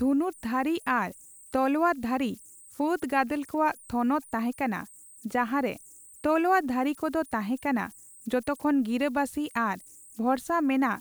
ᱫᱷᱩᱱᱩᱨᱫᱷᱟᱨᱤ ᱟᱨ ᱛᱞᱳᱭᱟᱨ ᱫᱷᱟᱨᱤ ᱯᱷᱟᱹᱫ ᱜᱟᱫᱮᱞ ᱠᱚᱣᱟᱜ ᱛᱷᱚᱱᱚᱛ ᱛᱟᱦᱮᱠᱟᱱᱟ ᱡᱟᱦᱟ ᱨᱮ ᱛᱞᱳᱭᱟᱨᱫᱷᱟᱨᱤ ᱠᱚᱫᱚ ᱠᱚ ᱛᱟᱦᱮ ᱠᱟᱱᱟ ᱡᱚᱛᱚᱠᱷᱚᱱ ᱜᱤᱨᱟᱹᱵᱟᱥᱤ ᱟᱨ ᱵᱷᱚᱨᱥᱟ ᱢᱮᱱᱟᱜ